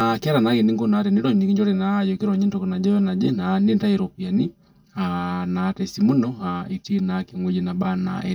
indim aironya ewueji nikijokini nirony nintayu naa ake iropiani itii naa ake ewueji nitii